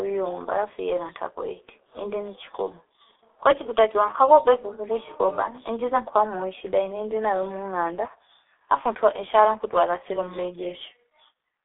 kuhiyo mba. Lafi hira nta koe iti. Indi ni chikoba. Kwa chiputaki wangu kagope kukubu chikoba, njizangu wangu ishidaini indi na rumu mga andha. Afu nsharangu tuwarasiru mbe jeshu.